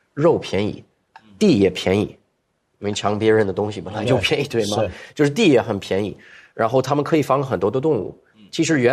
肉便宜，地也便宜，没抢别人的东西本来就便宜对吗？就是地也很便宜，然后他们可以放很多的动物。其实原